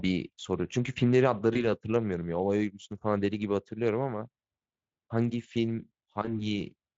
bir soru. Çünkü filmleri adlarıyla hatırlamıyorum ya. Olay örgüsünü falan deli gibi hatırlıyorum ama hangi film hangi